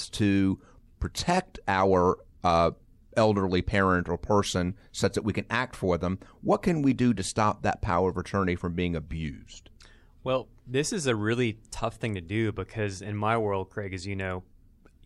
to protect our uh, elderly parent or person such that we can act for them. What can we do to stop that power of attorney from being abused? Well, this is a really tough thing to do because, in my world, Craig, as you know,